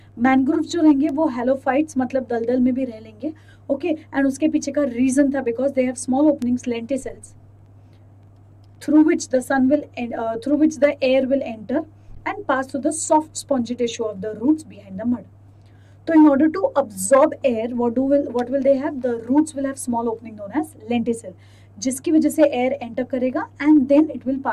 Mangroves जो रहेंगे वो हेलोफाइट्स मतलब दलदल में भी रह लेंगे ओके okay? एंड उसके पीछे का रीजन था because they have small openings lenticels through which the sun will through which the air will enter and pass through the soft spongy tissue of the roots behind the mud तो in order to absorb air what do will what will they have the the will have small opening known as lenticel जिसकी वजह से air enter करेगा and then it will